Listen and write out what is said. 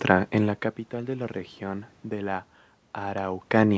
en la capital de la Región de La Araucanía.